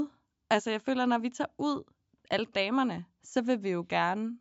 Altså jeg føler, når vi tager ud alle damerne, så vil vi jo gerne